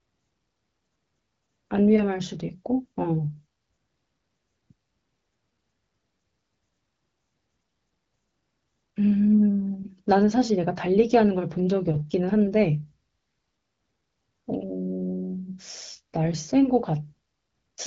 안 위험할 수도 있고. 어. 음, 나는 사실 얘가 달리기 하는 걸 본 적이 없기는 한데 어, 날쌘 것